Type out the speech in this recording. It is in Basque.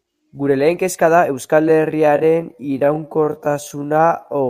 Gure lehen kezka da Euskal Herriaren iraunkortasuna